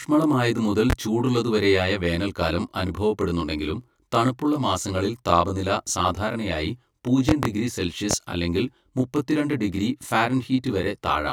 "ഊഷ്മളമായതു മുതൽ ചൂടുള്ളതുവരെയായ വേനൽക്കാലം അനുഭവപ്പെടുന്നുണ്ടെങ്കിലും തണുപ്പുള്ള മാസങ്ങളിൽ താപനില സാധാരണയായി പൂജ്യം ഡിഗ്രി സെൽഷ്യസ് അല്ലെങ്കിൽ മുപ്പത്തിരണ്ട് ഡിഗ്രി ഫാരൻഹീറ്റ് വരെ താഴാം."